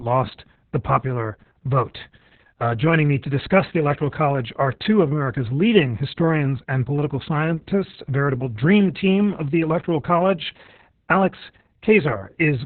lost the popular vote. Uh, joining me to discuss the Electoral College are two of America's leading historians and political scientists, a veritable dream team of the Electoral College, Alex Keyssar is